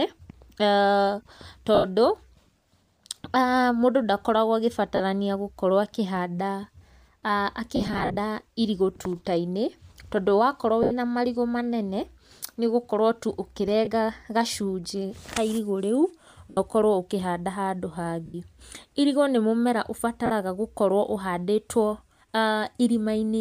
tondũ mũndũ ndakoragwo agĩbatarania gũkorwo akĩhanda akĩhanda irigũ tuta-inĩ, tondũ wakorwo wĩna marigũ manene, nĩgũkorwo tu ũkĩrenga gacunjĩ ka irigũ rĩu, nokorwo ũkĩhanda handũ hangĩ. Irigũ nĩ mũmera ũbataraga gũkorwo ũhandĩtwo irima-inĩ